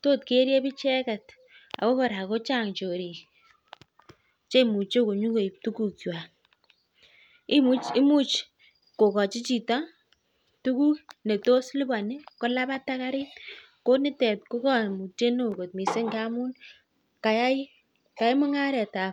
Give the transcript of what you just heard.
tot keribe icheket, tokokochi chito netos lubani kolabat . Ak karit nitet ko kaimut neo missing ngamun kayai mung'aret tab